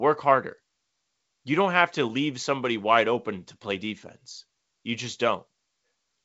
work harder. You don't have to leave somebody wide open to play defense. You just don't.